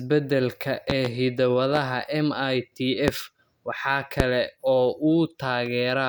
isbeddelka (isbeddelka) ee hidda-wadaha MITF waxa kale oo uu taageeraa